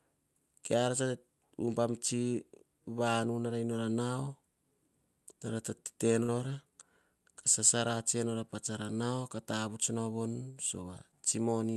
Kiaratsi poh ubam vanu nara inora nauo. Sasara enor tsi pah nauo moni